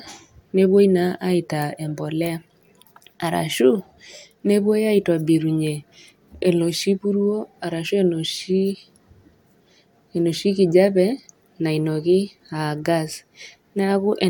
nepuoi naa aitaa empolea. Arashu epuoi naa aitobirunye enooshi puruo arashu enooshi kijape nainoki aa gas, neaku